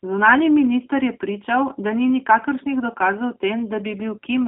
Zunanji minister je pričal, da ni nikakršnih dokazov o tem, da bi bil Kim